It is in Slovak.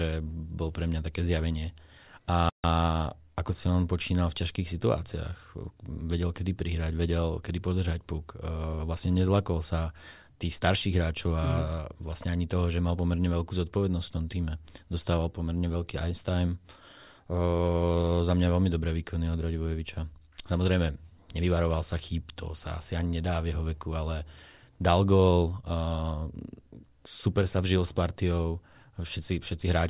že bol pre mňa také zjavenie. A, a ako si on počínal v ťažkých situáciách. Vedel, kedy prihrať, vedel, kedy podržať puk. Eh, vlastne nezlakol sa tých starších hráčov a mm. vlastne ani toho, že mal pomerne veľkú zodpovednosť v tom týme. Dostával pomerne veľký ice time. Eh, za mňa veľmi dobré výkony od Radivojeviča. Samozrejme, nevyvaroval sa chýb, to sa asi ani nedá v jeho veku, ale dal gól, uh, super sa vžil s partiou, všetci, všetci hráči